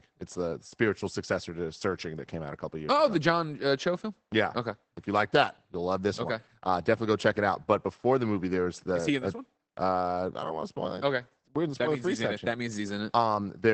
It's the spiritual successor to Searching that came out a couple years oh, ago. the John uh, Cho film? Yeah. Okay. If you like that, you'll love this okay. one. Uh, definitely go check it out. But before the movie, there was the. Is he in this uh, one? Uh, I don't want to spoil it. Okay. We're in the spoiler free he's section. That means he's in it. Um, there's